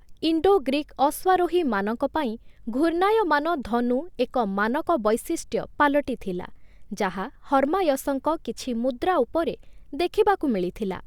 Indo-Greek ଅଶ୍ୱାରୋହୀମାନଙ୍କ ପାଇଁ ଘୂର୍ଣ୍ଣାୟମାନ ଧନୁ ଏକ ମାନକ ବୈଶିଷ୍ଟ୍ୟ ପାଲଟିଥିଲା, ଯାହା ହର୍ମାୟସଙ୍କ କିଛି ମୁଦ୍ରା ଉପରେ ଦେଖିବାକୁ ମିଳିଥିଲା